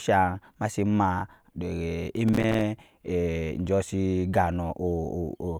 shang ma si ma emɛ enjɔɔ si gan